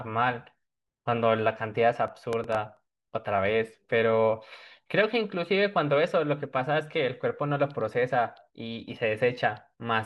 mal cuando la cantidad es absurda otra vez, pero creo que inclusive cuando eso lo que pasa es que el cuerpo no lo procesa y, y se desecha más